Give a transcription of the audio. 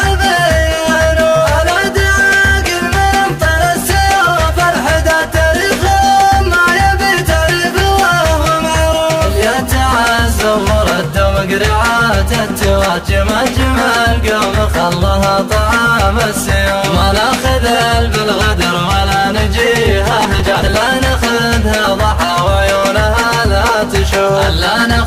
قرعات التواجم أجمل قوم خلها طعام السيوم ما ناخذ بالغدر ولا نجيها هجاد لا ناخذها ضحى وعيونها لا تشوف لا